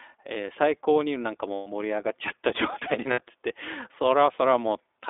えー、最高になんかも盛り上がっちゃった状態になてて、そらそらもう大